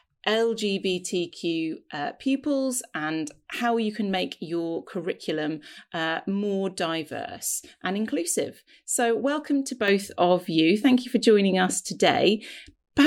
LGBTQ uh, pupils and how you can make your curriculum uh, more diverse and inclusive. So, welcome to both of you. Thank you for joining us today.